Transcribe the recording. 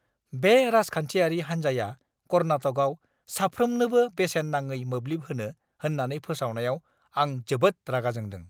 बे राजखान्थियारि हानजाया कर्नाटकआव साफ्रोमनोबो बेसेन नाङै मोब्लिब होनो होन्नानै फोसावनायाव आं जोबोद रागा जोंदों।